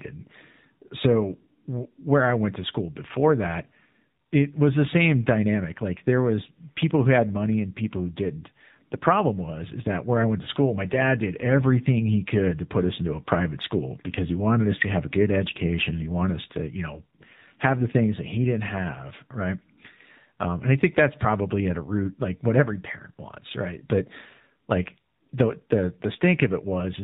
didn't. So w- where I went to school before that, it was the same dynamic. Like there was people who had money and people who didn't. The problem was is that where I went to school, my dad did everything he could to put us into a private school because he wanted us to have a good education. He wanted us to, you know, have the things that he didn't have, right? Um, and I think that's probably at a root, like what every parent wants, right? But like the the the stink of it was